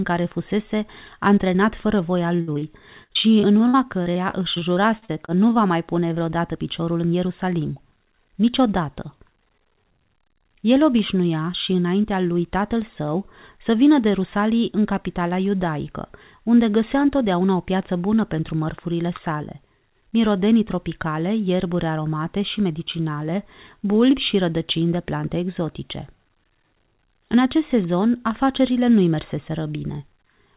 care fusese antrenat fără voia lui și în urma căreia își jurase că nu va mai pune vreodată piciorul în Ierusalim. Niciodată. El obișnuia și înaintea lui tatăl său să vină de Rusalii în capitala iudaică, unde găsea întotdeauna o piață bună pentru mărfurile sale – mirodenii tropicale, ierburi aromate și medicinale, bulbi și rădăcini de plante exotice. În acest sezon, afacerile nu-i merseseră bine.